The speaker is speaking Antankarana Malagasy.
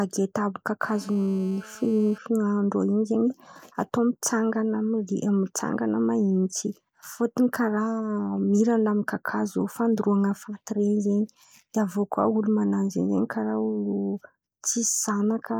baget àby kakazo fi- fin̈anan-drô in̈y zen̈y; atao mitsana mo de mitsangan̈a mahitsy. Fotony, karà mira lahin-kakazo fandoroan̈a faty ren̈y zen̈y. Aviô koa olo man̈ano zen̈y zen̈y; karà olo tsisy zanakà